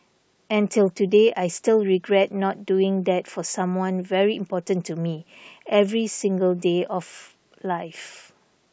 and till today I still regret not doing that for someone very important to me every single day of life